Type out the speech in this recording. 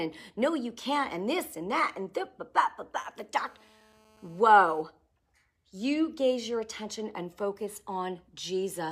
and no, you can't, and this and that, and the, the Whoa. You gaze your attention and focus on Jesus